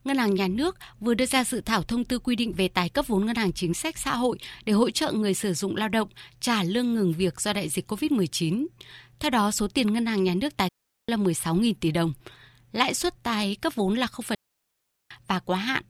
Ngân hàng Nhà nước vừa đưa ra dự thảo thông tư quy định về tái cấp vốn ngân hàng chính sách xã hội để hỗ trợ người sử dụng lao động trả lương ngừng việc do đại dịch COVID-19. Theo đó, số tiền ngân hàng nhà nước tái là 16.000 tỷ đồng. Lãi suất tái cấp vốn là 0% và quá hạn